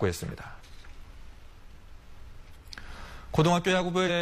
촉구했습니다. 고등학교 야구부에서 선후배